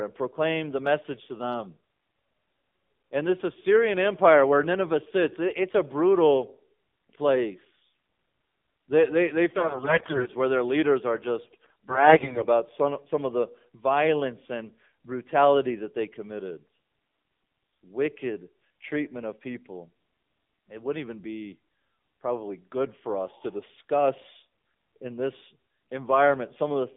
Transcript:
and proclaim the message to them. And this Assyrian Empire where Nineveh sits, it's a brutal place. They, they, they found records where their leaders are just bragging about some, some of the violence and brutality that they committed. It's wicked treatment of people. It wouldn't even be probably good for us to discuss in this environment some of the